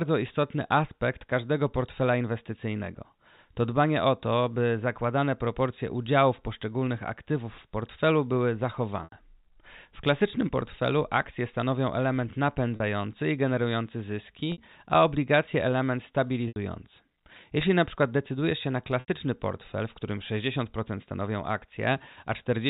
bardzo istotny aspekt każdego portfela inwestycyjnego to dbanie o to, by zakładane proporcje udziałów poszczególnych aktywów w portfelu były zachowane. W klasycznym portfelu akcje stanowią element napędzający i generujący zyski, a obligacje element stabilizujący. Jeśli na przykład decydujesz się na klasyczny portfel, w którym 60% stanowią akcje, a